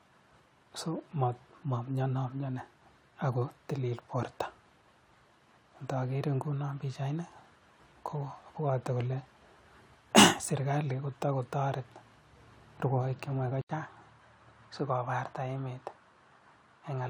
, so mamianomiani ako tilil borto. Takeere nguno pichaini abwat ale serikali kotokotpret rwaik chemae kochang sikoparta emet eng